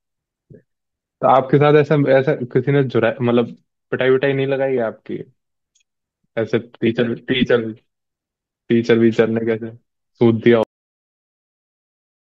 आपके साथ ऐसा ऐसा किसी ने जुरा मतलब पिटाई विटाई नहीं लगाई है आपकी ऐसे टीचर टीचर टीचर वीचर ने कैसे सूद दिया हो